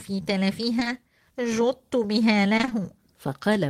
في تلفها جدت بها له فقال